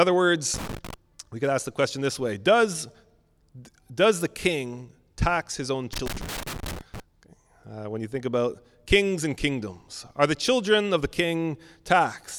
other words, we could ask the question this way Does, does the king tax his own children? Uh, when you think about kings and kingdoms, are the children of the king taxed?